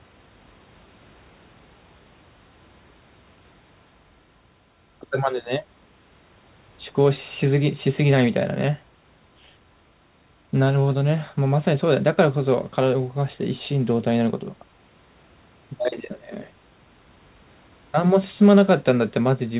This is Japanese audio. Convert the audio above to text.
頭でね、思考しすぎ、しすぎないみたいなね。なるほどね。もうまさにそうだよ。だからこそ体を動かして一心同体になること。大事だよね。何も進まなかったんだって、まず自